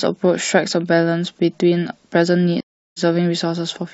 approach strikes A balance between present needs preserving resources for